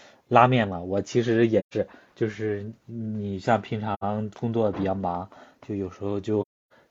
拉面嘛，我其实也是，就是你像平常工作比较忙，就有时候就